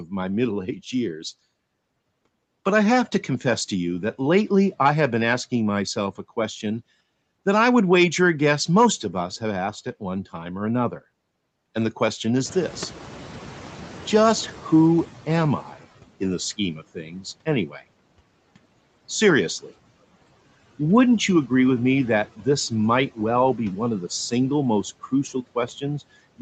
of my middle aged years. But I have to confess to you that lately I have been asking myself a question that I would wager a guess most of us have asked at one time or another. And the question is this Just who am I in the scheme of things, anyway? Seriously, wouldn't you agree with me that this might well be one of the single most crucial questions